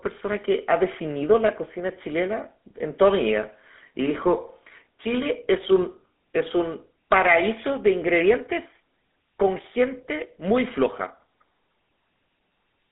persona que ha definido la cocina chilena en toda mi vida. Y dijo, Chile es un, es un paraíso de ingredientes con gente muy floja.